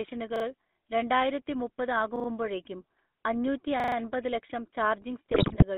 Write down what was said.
സ്റ്റേഷനുകൾ, രണ്ടായിരത്തിമുപ്പത് ആകുമ്പോഴേക്കും അഞ്ഞൂറ്റിഅൻപത് ലക്ഷം ചാർജിങ് സ്റ്റേഷനുകൾ